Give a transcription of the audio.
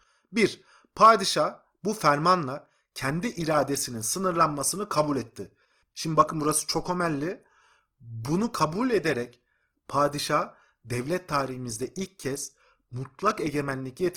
1. Padişah bu fermanla kendi iradesinin sınırlanmasını kabul etti. Şimdi bakın burası çok omelli. Bunu kabul ederek padişah devlet tarihimizde ilk kez mutlak egemenlik